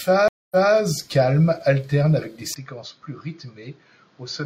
phases calmes alternent avec des séquences plus rythmées et aux